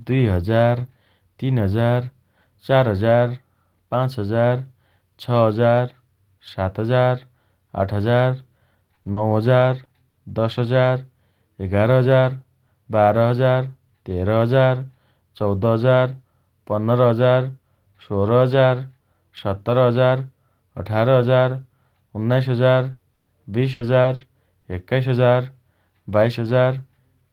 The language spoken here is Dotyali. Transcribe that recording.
दुई हजार, तीन हजार, चार हजार, पाँच हजार, छ हजार, सात हजार, आठ हजार, नौ हजार, दस हजार, एघार हजार, बाह्र हजार, तेह्र हजार, चौध हजार, पन्नर हजार, सोह्र हजार, सत्र हजार, अठार हजार, उन्नाइस हजार, बिस हजार, एक्काइस हजार, बाइस हजार,